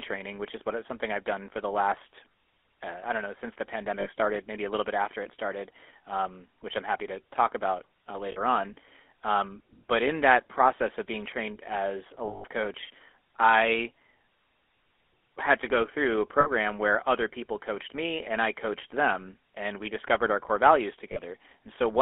training, which is what something I've done for the last uh, I don't know, since the pandemic started, maybe a little bit after it started, um, which I'm happy to talk about uh, later on. Um, but in that process of being trained as a life coach, I had to go through a program where other people coached me and I coached them, and we discovered our core values together. And so, one